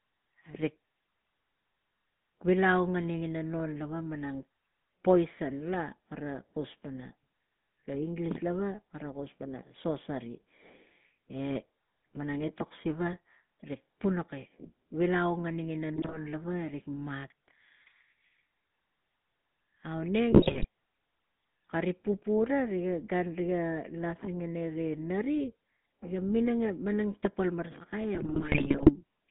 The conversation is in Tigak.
rik vila au ngoni tan non lava, posin la, kara kus pana lo inglis lava kara kus pana soseri e malang etok siva rik punaki vil au ngani non lava e rik mat, auneng kari pupu riga gan lasingari ri riga minang e tara pangai e mait.